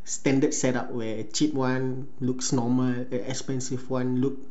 standard setup where cheap one looks normal expensive one look